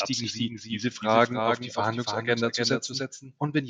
Beabsichtigen Sie, diese Fragen auf die Verhandlungsagenda zu setzen,